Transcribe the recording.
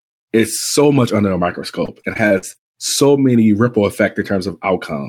is so much under a microscope and has so many ripple effect in terms of outcomes